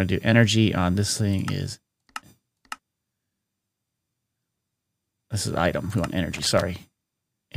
going to do energy on this thing is... This is item. We want energy, sorry.